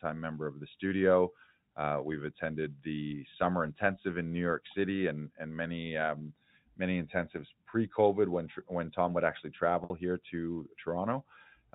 member of the studio. Uh, we've attended the summer intensive in New York City and and many um, many intensives pre-COVID when tr- when Tom would actually travel here to Toronto.